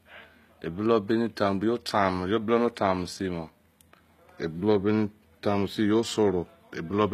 e bulo beni tanmu yo tanmu yo tammu ebulo o tan mu sin boh yo soru e bulo